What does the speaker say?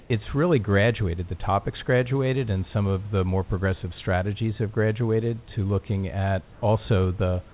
it's really graduated. The topics graduated, and some of the more progressive strategies have graduated to looking at also the